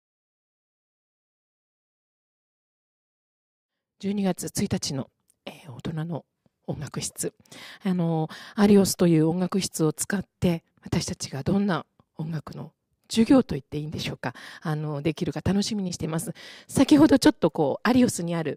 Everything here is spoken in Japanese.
12月1日のー、大人の音楽室あのアリオスという音楽室を使って私たちがどんな音楽の授業と言っていいんでしょうかあのできるか楽しみにしてます先ほどちょっとこうアリオスにある